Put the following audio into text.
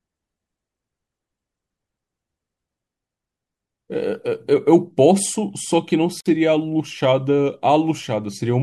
É, é, eu, eu posso, só que não seria a luxada, a luxada, seria